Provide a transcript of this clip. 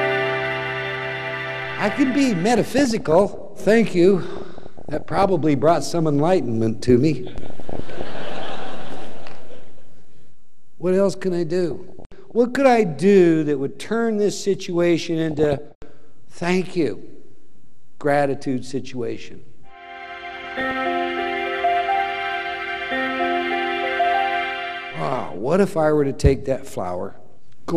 I can be metaphysical. Thank you. That probably brought some enlightenment to me. What else can I do? What could I do that would turn this situation into thank you, gratitude situation? Wow, ah, what if I were to take that flower,